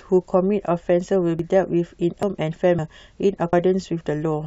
who commit offences will be dealt with in A firm and fair manner in accordance with the law